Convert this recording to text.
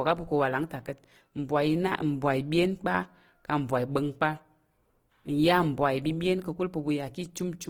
á ɓu ka̱ awalang ta ka̱t mbwai i na, mbwai byen gbá ká̱ mbwai ɓá̱ng gba nya mbwai byebyen ka̱kul pa̱ ɓu ya ki ichumchum